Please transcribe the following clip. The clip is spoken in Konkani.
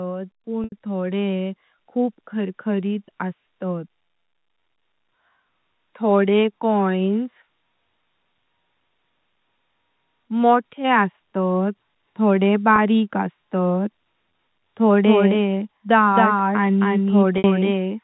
पण थोडे खूप खारखारीत। थोडे कॉइन मोठे असतात थोडे बारिक, थोडे दाट आनी थोडे